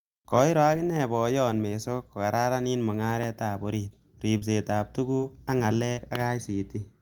Koiro akine boyot Meso kokararanitu mungaret ap orit, ripset ap tukuk ak ngalek ak ICT.